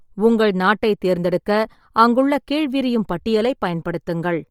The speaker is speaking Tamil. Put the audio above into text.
உங்கள் நாட்டைத் தேர்ந்தெடுக்க அங்குள்ள கீழ்விரியும் பட்டியலை பயன்படுத்துங்கள்.